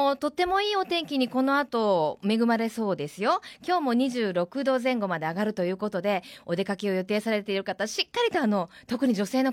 とってもいいお天気にこの後恵まれそうですよ今日も26度前後まで上がるということでお出かけを予定されている方しっかりとあの特に女性の